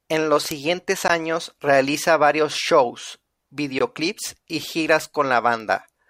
En los siguientes años realiza varios shows, videoclips, y giras con la banda.